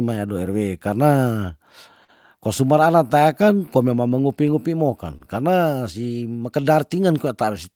mea do rw karna ko sumera na teaken ko memang mo ngupi ngupi mo kan karna si meke dartingen kwa tear